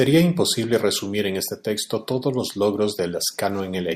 Sería imposible resumir en este texto todos los logros de Lezcano en el